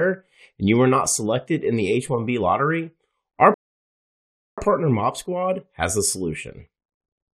and you were not selected in the H 1B lottery, our partner Mob Squad has a solution.